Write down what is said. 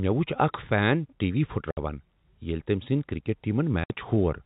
مےٚ وچھ اکھ فین ٹی وی پھٹراوان ییٚلہ تٔمۍ سٕنٛدۍ کرکٹ ٹیمن میچ ہور۔